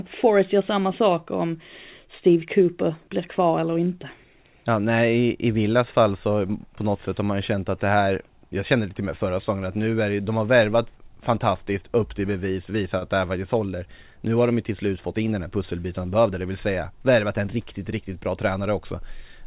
Forrest gör samma sak och om Steve Cooper blir kvar eller inte. Ja, nej, i, i Villas fall så på något sätt har man ju känt att det här jag kände lite med förra säsongen att nu är det, de har värvat fantastiskt, upp till bevis, visa att det här faktiskt håller. Nu har de ju till slut fått in den här pusselbiten de behövde, det vill säga värvat en riktigt, riktigt bra tränare också.